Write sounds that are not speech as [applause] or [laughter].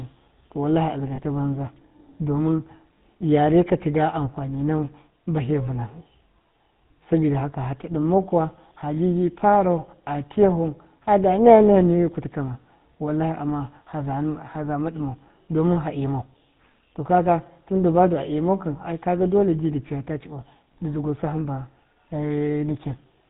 to wallahɨ a dzɨgata bamdza domɨn yare ka tɨga ampanɨ nan bahɨ vɨnahɨ sabida haka fata ɗɨnmau kuwa fajibi parau a tiyafu fada naya naya niwi kutɨ kama wallahɨ amama ha- haza ma ɗɨmau domɨn fa imau to kaga tɨnda badu aimaukan dole ji dɨ piya ta cɨɓɨ dɨ dʒɨgusɨ [hesitation] hanba nikin